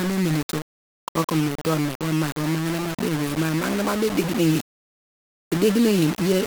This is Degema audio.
e- menelu oo. Okunu mi dor mi von ma mi vi magne mu abo ewey, mi magne mu abo edegne, edegne mi,